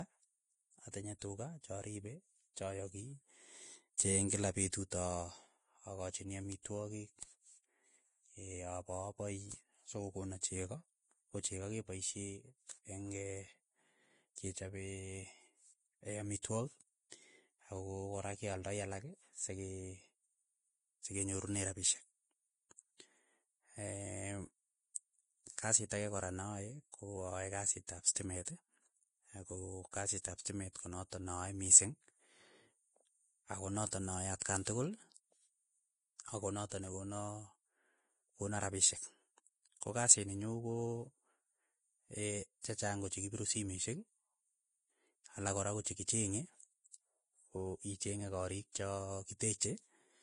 atinye tuka charipe chayaki che eng kila petut aa akachini amitwogik apaapai sokokona cheko, ko cheko kepaishe eng' kechape amitwogik akora kealdai alak sekee sekenyorune rapishek kasit ake kora na ae ko aae kasit ap stimet, ako kasit ap stimet konatak na ae mising, akonatak na ae atkan tukul, akonatak ne kona kona rapishek, ko kasit ni nyu ko chechang kochekipiru simeshek, alak kora kochekichenge, ko ichenge korik cha kiteche,